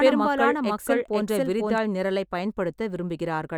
பெரும்பாலான மக்கள் எக்செல் போன்ற விரிதாள் நிரலைப் பயன்படுத்த விரும்புகிறார்கள்.